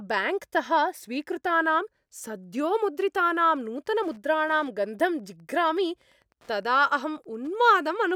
ब्याङ्क्तः स्वीकृतानां सद्योमुद्रितानां नूतनमुद्राणां गन्धं जिघ्रामि तदा अहं उन्मादं